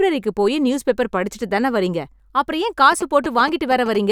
லைப்ரரிக்கு போயி newspaper படிச்சுட்டுதான வர்றீங்க... அப்றம் ஏன் காசு போட்டு வாங்கிட்டு வேற வர்றீங்க?